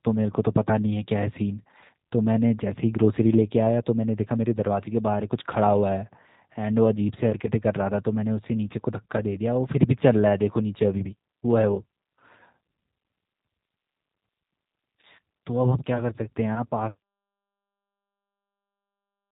तो मेरे को तो पता नहीं है क्या है सीन तो मैंने जैसे ही ग्रोसरी लेके आया तो मैंने देखा मेरे दरवाजे के बाहर कुछ खड़ा हुआ है एंड वो अजीब से हरकतें कर रहा था तो मैंने उसे नीचे को धक्का दे दिया वो फिर भी चल रहा है देखो नीचे अभी भी वो है वो तो अब हम क्या कर सकते हैं आप आ-